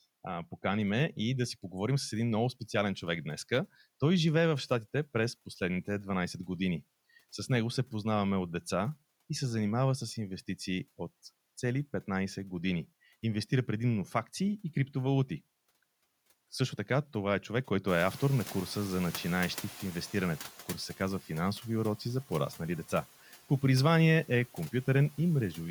а, поканиме и да си поговорим с един много специален човек днеска. Той живее в Штатите през последните 12 години. С него се познаваме от деца, и се занимава с инвестиции от цели 15 години. Инвестира предимно в акции и криптовалути. Също така, това е човек, който е автор на курса за начинаещи в инвестирането. Курс се казва Финансови уроци за пораснали деца. По призвание е компютърен и мрежови